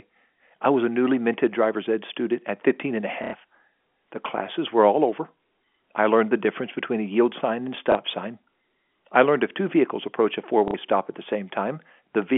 I was a newly minted driver's ed student at fifteen and a half. The classes were all over. I learned the difference between a yield sign and stop sign. I learned if two vehicles approach a four way stop at the same time, the